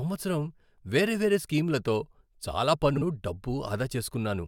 సంవత్సరం వేరే వేరే స్కీంలతో చాలా పన్ను డబ్బు ఆదా చేస్కున్నాను.